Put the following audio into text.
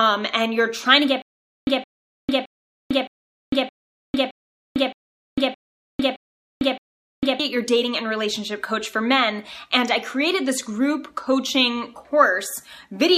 um, and you're trying to get your dating and relationship coach for men, and I created this group coaching course, video